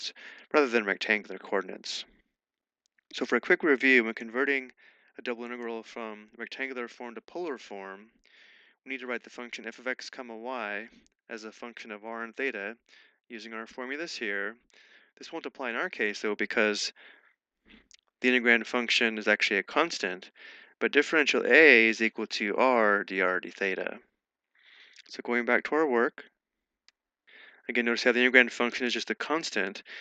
rather than rectangular coordinates. So for a quick review, when converting a double integral from rectangular form to polar form, we need to write the function f of x comma y as a function of r and theta using our formulas here. This won't apply in our case though because the integrand function is actually a constant, but differential a is equal to r dr d theta. So going back to our work, again, notice how the integrand function is just a constant.